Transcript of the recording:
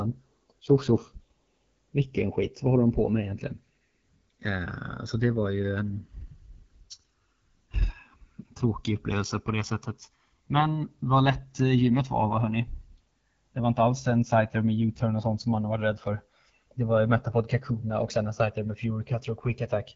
Tjoff tjoff vilken skit, vad håller de på med egentligen? Uh, så det var ju en tråkig upplevelse på det sättet. Men vad lätt eh, gymmet var, var hörni. Det var inte alls en sighter med U-turn och sånt som man var rädd för. Det var ju Metapod Kakuna och sen en sighter med Fury Cutter och Quick Attack.